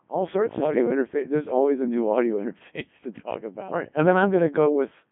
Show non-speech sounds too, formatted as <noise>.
all sorts of audio interface. There's always a new audio <laughs> interface to talk about. Right, and then I'm going to go with